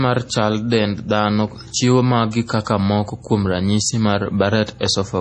mar chal dend dhano chiwo magi kaka moko kuom ranyisi mar Barrett esophagus.